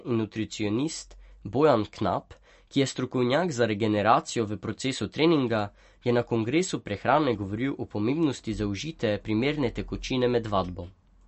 in nutricionist Bojan Knap, ki je strokovnjak za regeneracijo v procesu treninga, je na Kongresu prehrane govoril o pomembnosti zaužite primerne tekočine med vadbo.